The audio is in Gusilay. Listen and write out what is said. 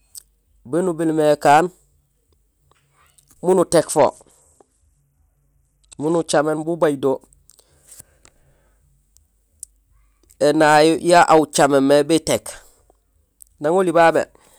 bu nubilmé ékaan moon étéék fo mun ucaméén umbu ubaaj do éné yayu ya aw ucaméén mé bitéék. Nang oli babé,